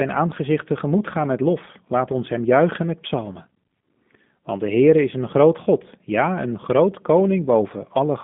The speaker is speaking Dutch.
zijn aangezicht tegemoet gaan met lof. Laat ons hem juichen met psalmen. Want de Heere is een groot God, ja, een groot koning boven alle